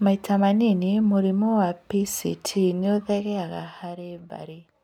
Maita manini, mũrimũ wa PCT nĩũthegeaga harĩ bamĩrĩ